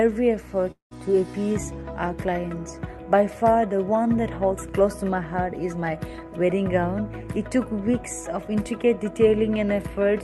every effort to appease our clients. By far, the one that holds close to my heart is my wedding gown. It took weeks of intricate detailing and efforts,